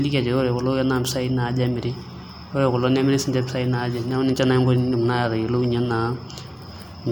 ajo ore kulo keek naa mpisaai naaje emiri ore kulo nemiri siinche impisai naaje, neeku ninche naai enkoitoi niidim naa atayiolounyie